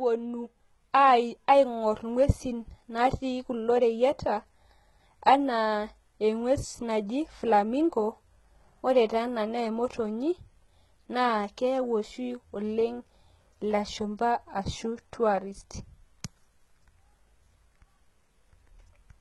aponu aing`orr ing`uesin natii kulo reyieta ana eng`ues naji Flamingo. Ore taa ena naa emotonyi naa keyawu oshi oleng ilashumpa ashu tourist.